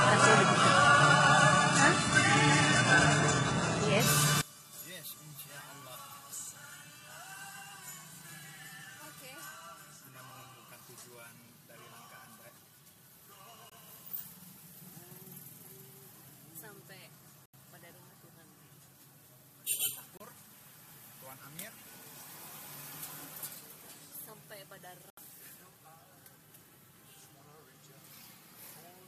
atau begitu Hah? yes yes insya Allah okay. anda menemukan tujuan dari langkah anda sampai pada rumah Tuhan Tuan Takur Tuan Amir sampai pada rap